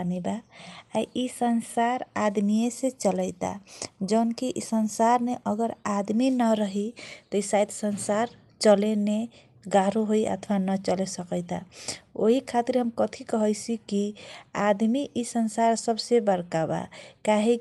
प्राणी बा । ति संसार अआदमीए चलाइएतबा । जौन कि यि संसार अगर आदमी नरही तँ सायद यि संसार चलेने गारो होइ अथवा न सकइतबा । ओही खातीर हम कत्ती कहैसी कि आदमीभी यि संसारमे सबसे बर्मा बा । काहे